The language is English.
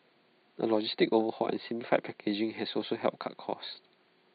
A logistics overhaul and simplified packaging have also helped cut costs